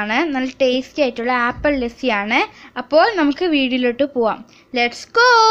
നല്ല ടേസ്റ്റി ആയിട്ടുള്ള ആപ്പിൾ ലസ്സിയാണ് അപ്പോൾ നമുക്ക് വീഡിയോയിലോട്ട് പോവാം ലെറ്റ്സ് ഗോ